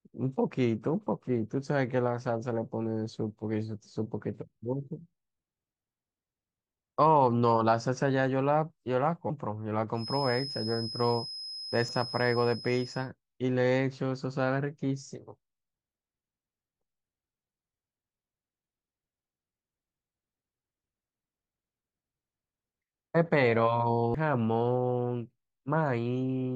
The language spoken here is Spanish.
Un poquito, un poquito. Tú sabes que la salsa le pone su poquito, su poquito de dulce. Oh, no, la salsa ya yo la, yo la compro, yo la compro hecha, yo entro de esa salsa prego de pizza y le echo, eso sabe riquísimo. Pepperoni, jamón, maíz,